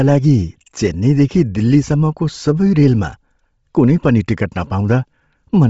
लागि चेन्नईदेखि दिल्लीसम्मको सबै रेलमा कुनै पनि टिकट नपाउँदा म